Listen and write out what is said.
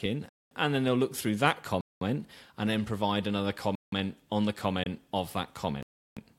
in and then they'll look through that comment and then provide another comment on the comment of that comment.